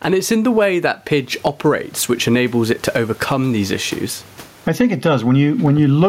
And it's in the way that PIDGE operates which enables it to overcome these issues. I think it does. When you when you look